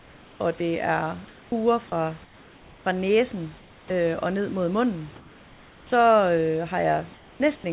og det er fuger fra, fra næsen øh, og ned mod munden. Så øh, har jeg næsten